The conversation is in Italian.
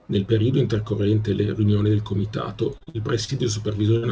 Nel periodo intercorrente le riunioni del Comitato, il Presidio supervisionava